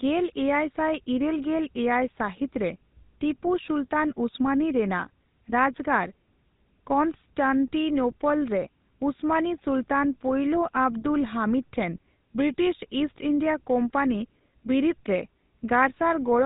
ᱜᱮᱞᱮᱭᱟᱭᱥᱟᱭ ᱤᱨᱟᱹᱞᱜᱮᱞ ᱮᱭᱟᱭ ᱥᱟᱹᱦᱤᱛ ᱨᱮ ᱴᱤᱯᱩ ᱥᱩᱞᱛᱟᱱ ᱩᱥᱢᱟᱱᱤ ᱨᱮᱱᱟᱜ ᱨᱟᱡᱜᱟᱲ ᱠᱚᱱᱥᱴᱟᱱᱴᱤᱱᱳᱞᱚᱞ ᱨᱮ ᱩᱥᱢᱟᱱᱤ ᱥᱩᱞᱛᱟᱱ ᱯᱳᱭᱞᱳ ᱟᱵᱫᱩᱞ ᱦᱟᱢᱤᱫ ᱴᱷᱮᱱ ᱵᱨᱤᱴᱤᱥ ᱤᱥᱴ ᱤᱱᱰᱤᱭᱟ ᱠᱳᱢᱯᱟᱱᱤ ᱵᱤᱨᱤᱫᱽ ᱨᱮ ᱜᱟᱨᱥᱟᱨ ᱜᱚᱲᱚ